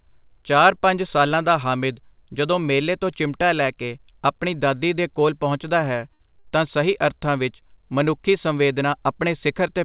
ਚਾਰ/ ਪੰਜ ਸਾਲਾਂ ਦਾ ਹਾਮਿਦ ਜਦੋਂ ਮੇਲੇ ਤੋਂ ਚਿਮਟਾ ਲੈ ਕੇ ਆਪਣੀ ਦਾਦੀ ਦੇ ਕੋਲ ਪਹੁੰਚਦਾ ਹੈ, ਤਾਂ ਸਹੀ ਅਰਥਾਂ ਵਿੱਚ ਮਨੁੱਖੀ ਸੰਵੇਦਨਾ ਆਪਣੇ ਸਿਖ਼ਰ ਤੇ